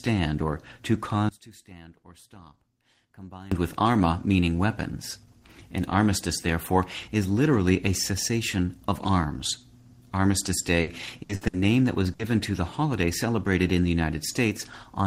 stand or to cause to stand or stop, combined with arma, meaning weapons. An armistice, therefore, is literally a cessation of arms. Armistice Day is the name that was given to the holiday celebrated in the United States on